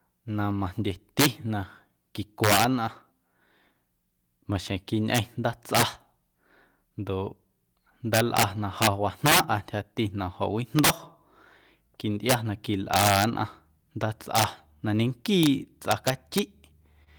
na majndyeti na quicwaꞌ nnꞌaⁿ maxjeⁿ quiñꞌeⁿ ndaatsꞌa ndoꞌ ndaalꞌa na ja wajnaⁿꞌa ntyjati na jo̱wijndo̱ quintꞌia na quilꞌa nnꞌaⁿ ndaatsꞌa na ñequiiꞌ tsꞌacachiꞌ,